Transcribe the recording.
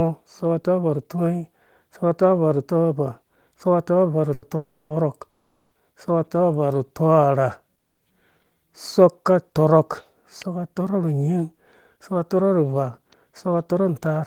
sako tɔvaa tɔnyi, sako tɔvaa utɔvaa, sako tɔvaa tɔrok, sako tɔvaa tɔrha, sako tɔrɔk, sako tɔrɔk unyin, sako tɔrɔk uvaa, sako tɔrɔk untaar